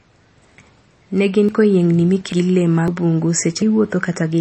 Negindiko yiengni mikelo gi lee mag bungu seche giwuotho kata